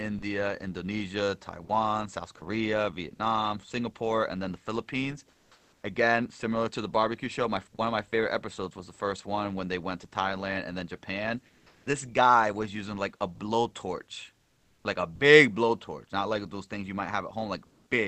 India, Indonesia, Taiwan, South Korea, Vietnam, Singapore, and then the Philippines. Again, similar to the barbecue show, my one of my favorite episodes was the first one when they went to Thailand and then Japan. This guy was using like a blowtorch, like a big blowtorch, not like those things you might have at home, like big.